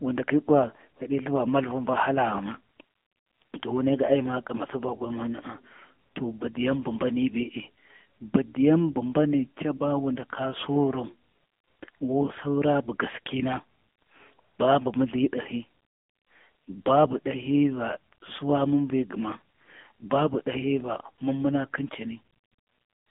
wu ndakhi kuwa, ghi di lthi Va malvun ba halaghuma, to wunai ga ma kamasi ba gwamana’a, to baadiyan bu mbanai be’e. Badiyan bu mbani caba wu ndaka Sorau, Wu sora bu gaskina, babu mulhiɗahi, babu ɗahiyi Va suwa mun be ghuma, babu ɗahiyi Va mun muna khin cani